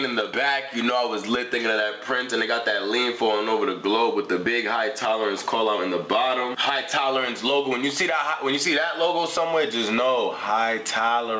in the back. You know I was lit thinking of that print, and they got that lean falling over the globe with the big high tolerance call out in the bottom. High tolerance logo. When you see that, when you see that logo somewhere, just know high tolerance,